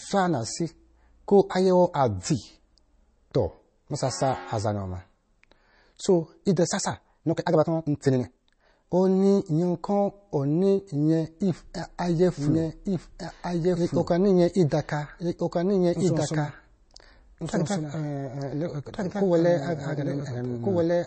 zwa nasi, kɔ̄ ayɛ wɔ adzi to musasa a za niwɔ munɔ, so i drɛ sasa nɔ kɛ aga ba nnɛ kɔ̄ ntsene nnɛ, ɔnɔ nyɛ kɔ̄ wɔ nɔ nyɛ ayɛ flo, ɔ ka nɔ nyɛ ida oka nsɔ-nsɔ na osi